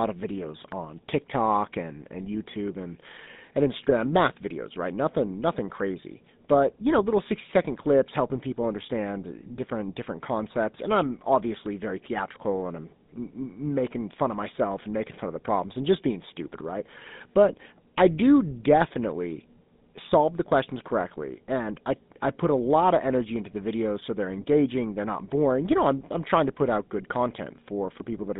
of videos on TikTok and, and YouTube and, and Instagram math videos, right? Nothing nothing crazy. But, you know, little 60 second clips helping people understand different different concepts. And I'm obviously very theatrical and I'm making fun of myself and making fun of the problems and just being stupid, right? But I do definitely Solve the questions correctly. And I, I put a lot of energy into the videos so they're engaging, they're not boring. You know, I'm, I'm trying to put out good content for, for people that are